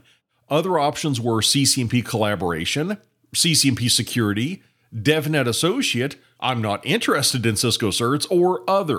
Other options were CCNP Collaboration, CCNP Security, DevNet Associate, I'm not interested in Cisco certs, or other,